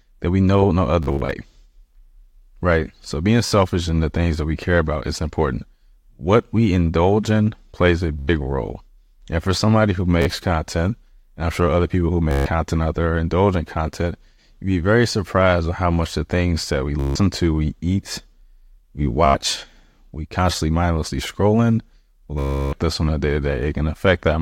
that we know no other way. Right? So being selfish in the things that we care about is important. What we indulge in plays a big role. And for somebody who makes content, I'm sure other people who make content out there are indulgent content, be very surprised at how much the things that we listen to, we eat, we watch, we constantly mindlessly scrolling will us on a day to day. It can affect our